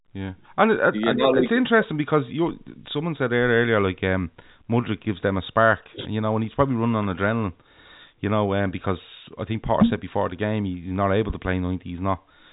yeah, and, and it's interesting because you someone said there earlier like um, Mudryk gives them a spark, you know, and he's probably running on adrenaline, you know, um, because I think Potter said before the game he's not able to play ninety, he's not